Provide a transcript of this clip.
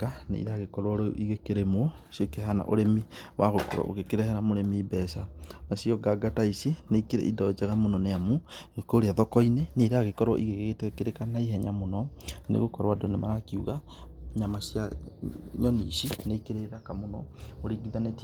nĩiragĩkorwo rĩu igĩkĩrĩmwo, cikĩhana ũrĩmi wa gũkorwo ũgĩkĩrehera mũrĩmi mbeca, nacio nganga ta ici nĩ ikĩrĩ indo njega mũno nĩamu, kũrĩa thoko-inĩ nĩirakorwo igĩgĩtĩkĩrĩka naihenya mũno nĩgũkorwo andũ nĩmarakiuga, nyama cia nyoni ici nĩ ikĩrĩ thaka mũno ũringithanĩtie